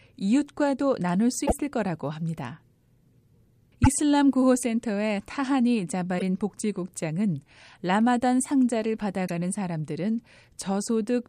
이웃과도 나눌 수 있을 거라고 합니다. 이슬람 구호센터의 타하니 자바린 복지국장은 라마단 상자를 받아가는 사람들은 저소득